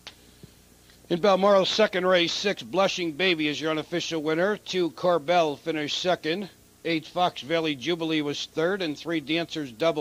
In Balmoral's second race, six Blushing Baby is your unofficial winner. Two Corbell finished second. Eight Fox Valley Jubilee was third, and three Dancers double